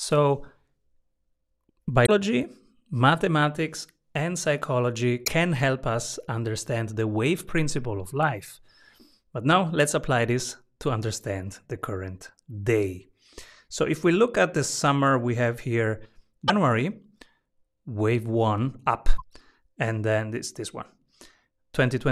So, biology, mathematics, and psychology can help us understand the wave principle of life. But now let's apply this to understand the current day. So, if we look at the summer, we have here January, wave one up, and then this this one.